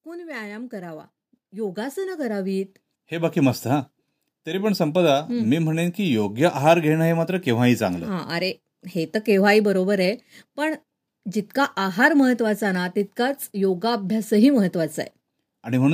व्यायाम करावा योगासनं करावीत हे बाकी मस्त हा तरी पण संपदा मी म्हणेन की योग्य आहार घेणं हे मात्र केव्हाही चांगलं हा अरे हे तर केव्हाही बरोबर आहे पण जितका आहार महत्वाचा ना तितकाच योगाभ्यासही महत्वाचा आहे आणि